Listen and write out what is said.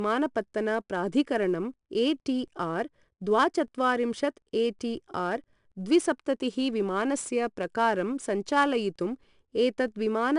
विमानपत्तन प्राधिकरणं, ए.टी.आर् द्वाचत्वारिंशत् ए.टी.आर् द्विसप्ततिः विमानस्य प्रकारं संचालयितुं एतत्